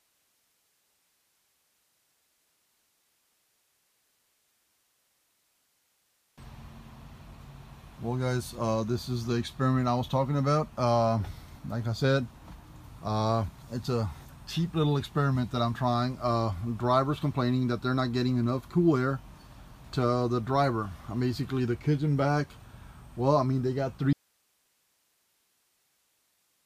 well guys uh, this is the experiment I was talking about uh, like I said uh, it's a cheap little experiment that I'm trying uh, drivers complaining that they're not getting enough cool air to the driver I'm basically the kids in back well I mean they got three